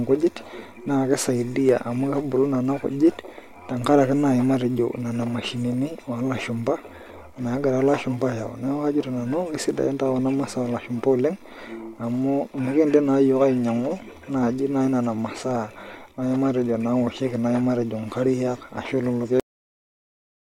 inkujit naa keisaidia amu kebulu Kuna kujit tenkaraki nayii matejo nena mashinini oolashumpa naagira ilashumpa ayau neeku kajito nanu keisidai taa Kuna masaa oolashumpa oleng' amuu mekindim naa iyok ainyang'u najii naii nena masaa matejo nawoshieki naii matejo inkariak ashuu